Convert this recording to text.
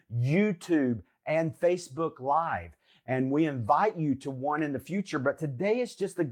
YouTube, and Facebook Live. And we invite you to one in the future, but today is just a